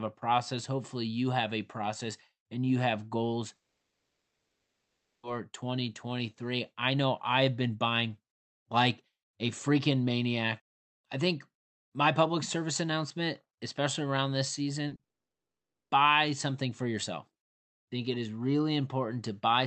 a process. Hopefully, you have a process and you have goals your 2023. I know I've been buying like a freaking maniac. I think my public service announcement, especially around this season, buy something for yourself. I think it is really important to buy